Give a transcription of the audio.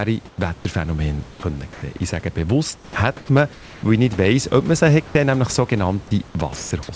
Wetterphänomene können sehen Ich sage bewusst, hat man, weil ich nicht weiss, ob man sie hat gesehen nämlich sogenannte Wasserhosen.